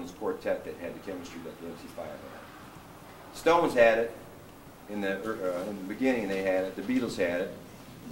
Quartet that had the chemistry that the MC5 had. Stones had it. In the, er, uh, in the beginning, they had it. The Beatles had it.